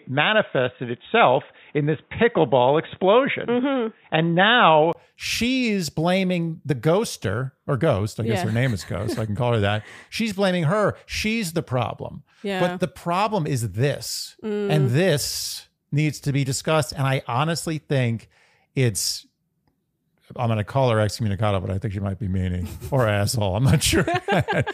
manifested itself in this pickleball explosion mm-hmm. and now she's blaming the ghoster or ghost i guess yeah. her name is ghost i can call her that she's blaming her she's the problem yeah. But the problem is this, mm. and this needs to be discussed. And I honestly think it's I'm going to call her excommunicado, but I think she might be Meanie or asshole. I'm not sure.